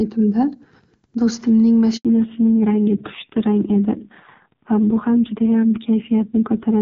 paytimda do'stimning mashinasining rangi pushti edi. Va bu ham judayam kayfiyatni ko'taradigan